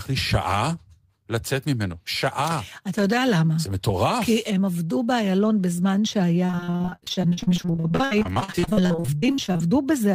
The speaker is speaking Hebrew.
לי שעה לצאת ממנו. שעה. אתה יודע למה? זה מטורף. כי הם עבדו באיילון בזמן שהיה, שאנשים ישבו בבית. אמרתי. אבל העובדים שעבדו בזה